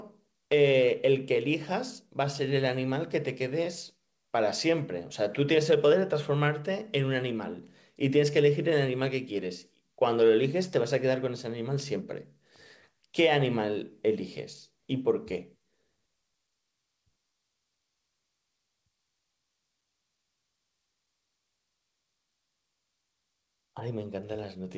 eh, el que elijas va a ser el animal que te quedes para siempre. O sea, tú tienes el poder de transformarte en un animal y tienes que elegir el animal que quieres. Cuando lo eliges, te vas a quedar con ese animal siempre. ¿Qué animal eliges y por qué? Ay, me encantan las noticias.